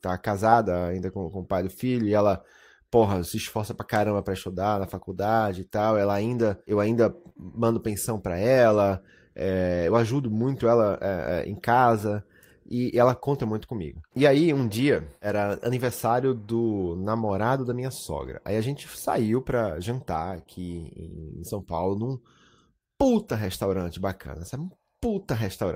tá casada ainda com, com o pai do filho e ela porra, se esforça pra caramba pra estudar na faculdade e tal. Ela ainda, eu ainda mando pensão pra ela, é, eu ajudo muito ela é, é em casa e ela conta muito comigo. E aí, um dia, era aniversário do namorado da minha sogra. Aí a gente saiu pra jantar aqui em São Paulo num puta restaurante bacana, sabe? puta restaurante.